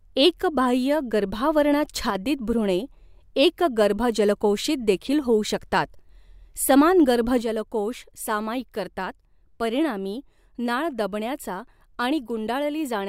एकबाह्यगर्भावरणाच्छादित भ्रूणे एकगर्भजलकोषित देखील होऊ शकतात, समान गर्भजलकोष सामायिक करतात, परिणामी नाळ दबण्याचा आणि गुंडाळली